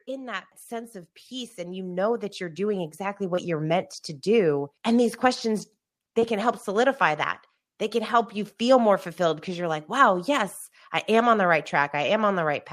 in that sense of peace and you know that you're doing exactly what you're meant to do. And these questions, they can help solidify that. They can help you feel more fulfilled because you're like, wow, yes, I am on the right track. I am on the right